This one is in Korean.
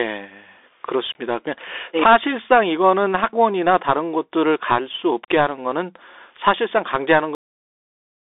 예. 그렇습니다. 그냥 네. 사실상 이거는 학원이나 다른 곳들을 갈 수 없게 하는 거는 사실상 강제하는